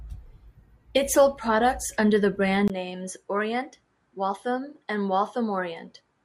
It sold products under the brand names Orient, Waltham, and Waltham-Orient.